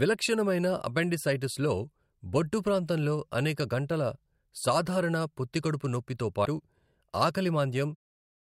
విలక్షణమైన అపెండిసైటిస్లో బొడ్డు ప్రాంతంలో అనేక గంటల సాధారణ పొత్తికడుపు నొప్పి తో పాటు ఆకలి మాంద్యం,